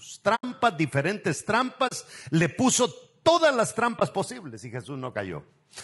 trampas, diferentes trampas, le puso todas las trampas posibles y Jesús no cayó.